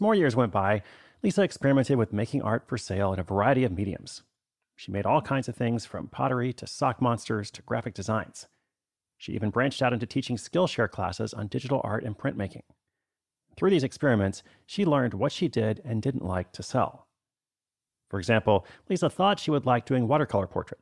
more years went by, Lisa experimented with making art for sale in a variety of mediums. She made all kinds of things from pottery to sock monsters to graphic designs. She even branched out into teaching Skillshare classes on digital art and printmaking. Through these experiments, she learned what she did and didn't like to sell. For example, Lisa thought she would like doing watercolor portraits.